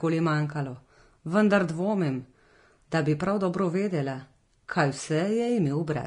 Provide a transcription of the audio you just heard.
karkoli manjkalo, vendar dvomim, da bi prav dobro vedela, kaj vse je imel